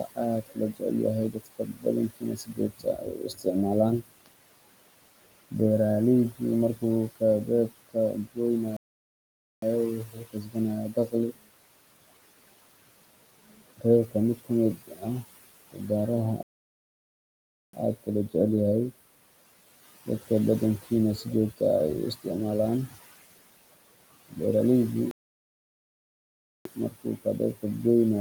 aadka loo jecel yahay, dadka badankiina si joogto ah ayay u isticmaalaan. Beeraleygu markuu kabeebka goynayo wuxuu kasbanayaa dakhli, isla markaana bulshada